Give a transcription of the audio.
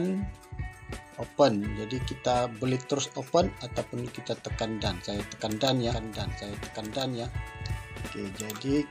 open jadi kita beli terus open ataupun kita tekan dan saya tekan dan ya Oke jadi